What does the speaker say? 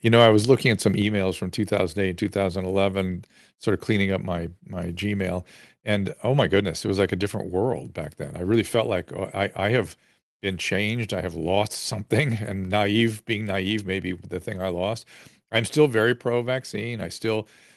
you know, I was looking at some emails from 2008 and 2011, sort of cleaning up my, my Gmail. And oh my goodness, it was like a different world back then. I really felt like oh, I, I have been changed. I have lost something. And naive, being naive, maybe the thing I lost. I'm still very pro vaccine. I still